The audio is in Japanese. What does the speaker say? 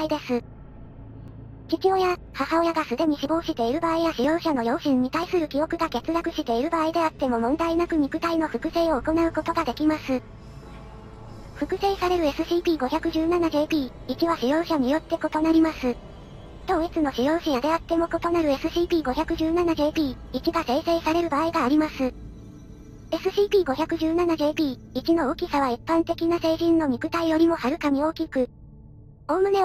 です。父親、母親がすでに死亡している場合や使用者の両親に対する記憶が欠落している場合であっても問題なく肉体の複製を行うことができます。複製される SCP-517JP1 は使用者によって異なります。統一の使用視野であっても異なる SCP-517JP-1 が生成される場合があります。SCP-517JP-1 の大きさは一般的な成人の肉体よりもはるかに大きく、おおむね